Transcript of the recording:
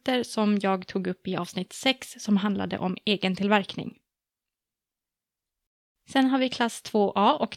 som jag tog upp i avsnitt 6 som handlade om egentillverkning. Sen har vi klass 2A och